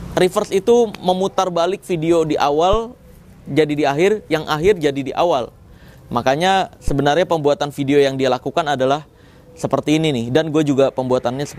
Reverse itu memutar balik video di awal jadi di akhir, yang akhir jadi di awal. Makanya sebenarnya pembuatan video yang dia lakukan adalah seperti ini nih dan gue juga pembuatannya